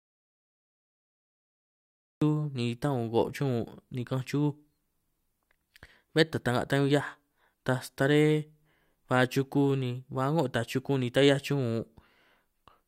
sani chuj ni ta ungo' chuj un' ni kaanj chuj, bé ta ta'nga ta min 'hiaj taaj staré ba chuku ni ba a'ngo taaj chuku ni ta 'hiaj chuj un',